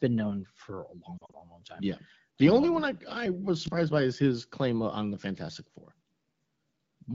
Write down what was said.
been known for a long, long, long, long time. Yeah. The um, only one I, I was surprised by is his claim on the Fantastic Four.